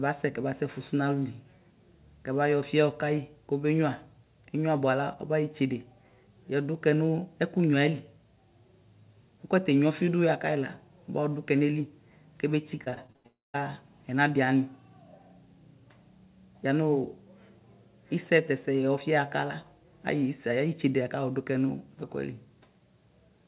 kɛbayɔ ɔfiɛ kayi kobenyua kenyua buala ɔboyɔ itsede yɔlukɛ nʋ ɛkʋnyua yɛli kɔtenyo ɔfidʋ akayila ɔbɔdʋ kɛ nayili kɛbe tsika yanadi wani; yanʋ isɛ tɛsɛ yɔ ɔfi akala ayitsede layɛ dʋ kɛ nɛkʋɛli.